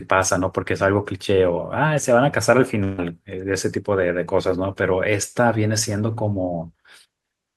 pasa, ¿no? Porque es algo cliché o, ah, se van a casar al final, eh, de ese tipo de, de cosas, ¿no? Pero esta viene siendo como,